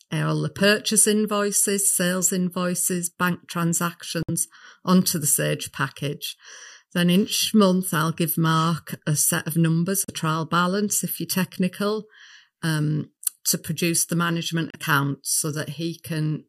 all the purchase invoices, sales invoices, bank transactions onto the Sage package. Then each month, I'll give Mark a set of numbers, a trial balance, if you're technical, um, to produce the management accounts so that he can